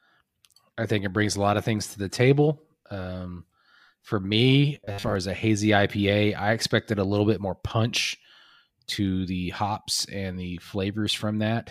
I think it brings a lot of things to the table. Um, for me, as far as a hazy IPA, I expected a little bit more punch to the hops and the flavors from that.